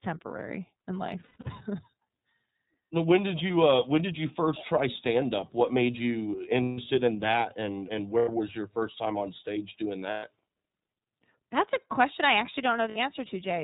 temporary in life. now, when did you uh, when did you first try stand up? What made you interested in that, and and where was your first time on stage doing that? That's a question I actually don't know the answer to, Jay.